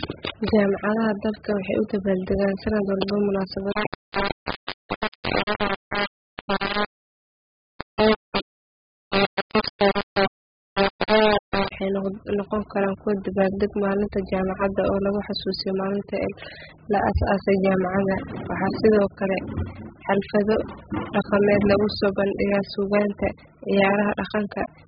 Jaamacadaha dalka waxay u dabbaaldegaan sanad walba munaasabado dhaqameed iyo xaflado si ay u muujiyaan isku duubni, aqoonsi iyo xasuus taariikheed. Munaasabadahaasi waxay noqon karaan dabaaldegga maalinta jaamacadda oo lagu xuso maalintii la aas aasay jaamacadda. Waxaa sidoo kale jira xaflado dhaqameed lagu soo bandhigo suugaanta, ciyaaraha dhaqanka